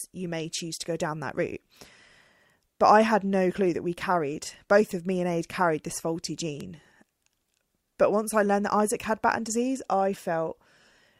you may choose to go down that route. But I had no clue that we carried, both of me and Aid carried this faulty gene. But once I learned that Isaac had Batten disease, I felt